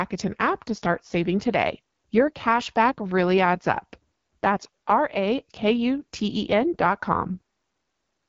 Rakuten app to start saving today. Your cash back really adds up. That's R A K U T E N.com